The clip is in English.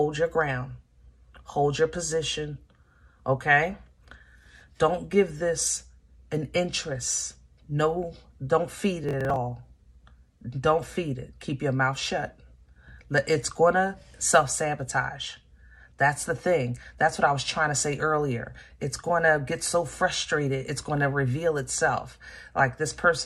your ground, hold your position, okay? Don't give this an interest. No, don't feed it at all. Don't feed it. Keep your mouth shut. It's going to self-sabotage. That's the thing. That's what I was trying to say earlier. It's going to get so frustrated, it's going to reveal itself. Like this person